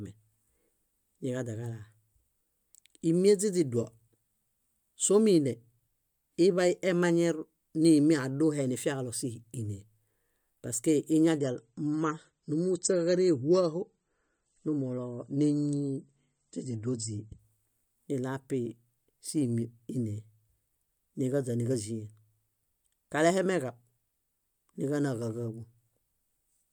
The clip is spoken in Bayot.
niġaźaniġalaa. Ímieṗ źiźiduo, sómine, iḃa emañier niimi aduhe nifiaġaɭo síhiinee paske iñadia mma nímuhuśaġaree húaho nimulo néñi źiźiduo źíi. Niɭoapi símieṗ ínee. Niġaźa níġazien. Kalehemeġab, niġana ġáġaaḃun,